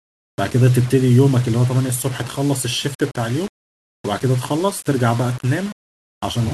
بعد كده تبتدي يومك اللي هو 8 الصبح تخلص الشيفت بتاع اليوم وبعد كده تخلص ترجع بقى تنام عشان